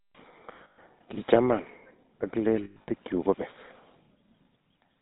Kichaman ak lelutikchu kobek